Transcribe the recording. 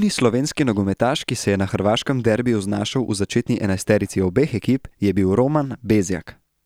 slovenski nogometaš, ki se je na hrvaškem derbiju znašel v začetni enajsterici obeh ekip, je bil Roman Bezjak.